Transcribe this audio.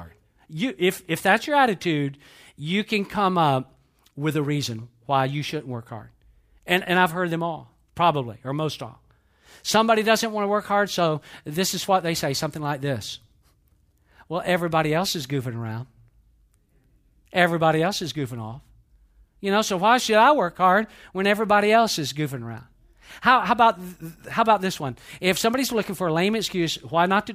hard. You, if, if that's your attitude, you can come up with a reason why you shouldn't work hard. And, and I've heard them all probably, or most all. Somebody doesn't want to work hard, so this is what they say something like this. Well, everybody else is goofing around, everybody else is goofing off. You know, so why should I work hard when everybody else is goofing around? How, how, about, how about this one? If somebody's looking for a lame excuse why not to